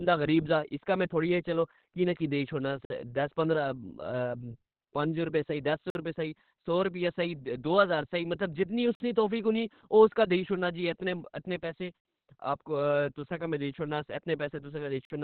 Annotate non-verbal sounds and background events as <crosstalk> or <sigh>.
بندا غریب سا اسکی تھوڑا دئی چھوڑنا دس پندرا <hesitation> پنج روپے سسہی دس روپے سہی سو رپیا سہی دو ہزار سہی مطلب جتنی اسنی توفیق ہونی او اسکا دئی شوڑنا جئی اتنے پیسے تسا کی میں دئی چھوڑناآس اتنے تساں کی دئی شوڑناآس